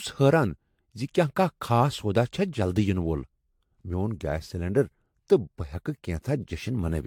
اوسٗس حٲران زَِ کیا کانٛہہ خاص سودا چھا جلدٕیہ ینہٕ وول۔ میٚون گیس سلنڈر تہٕ بہٕ ہیكہٕ كینژھاہ جشن منٲوتھ!